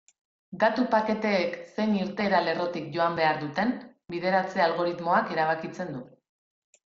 Datu-paketeek zein irteera-lerrotik joan behar duten, bideratze-algoritmoak erabakitzen du.